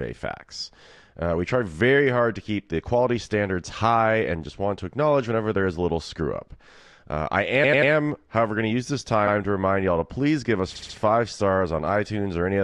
facts. Uh, we try very hard to keep the quality standards high and just want to acknowledge whenever there is a little screw up. Uh, I am, however, going to use this time to remind y'all to please give us five stars on iTunes or any